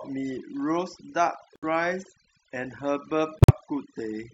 Mee roasted Duck Rice and Herbal Bak Ku Teh